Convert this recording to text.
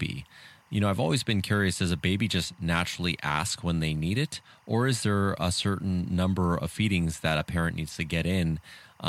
baby? You know, I've always been curious does a baby just naturally ask when they need it? Or is there a certain number of feedings that a parent needs to get in